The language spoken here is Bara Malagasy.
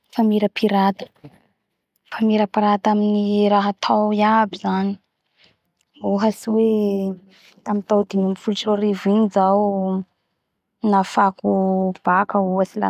famirapirata famirapirata amy raha atao iaby zany ohatsy hoe tamy tao dimy amby folo sy roa arivo igny zao nafako BACC zao ohaty la